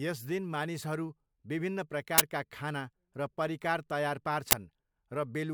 यस दिन मानिसहरू विभिन्न प्रकारका खाना र परिकार तयार पार्छन् र